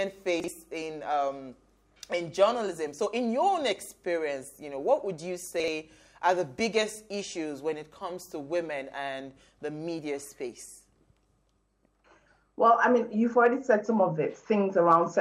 face in um, in journalism. So, in your own experience, you know, what would you say are the biggest issues when it comes to women and the media space? Well, I mean, you've already said some of it. Things around